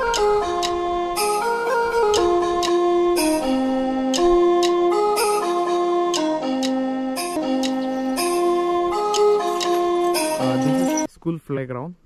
school play ground